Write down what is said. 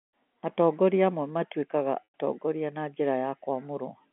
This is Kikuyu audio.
atongoria amwe matuĩkaga atongoria na njĩra ya kũamũrwo